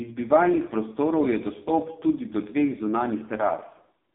Iz bivalnih prostorov je dostop tudi do dveh zunanjih teras.